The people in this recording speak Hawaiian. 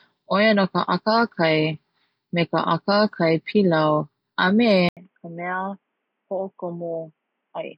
ʻoia no ka akaakai me ka akaakai pilau a me ka mea hoʻokomo ʻai